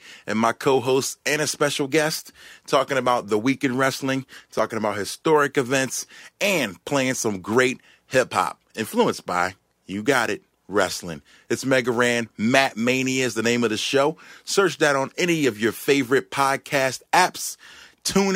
and my co hosts and a special guest talking about the week in wrestling, talking about historic events, and playing some great hip hop influenced by, you got it, wrestling. It's Mega Ran. Matt Mania is the name of the show. Search that on any of your favorite podcast apps. Tune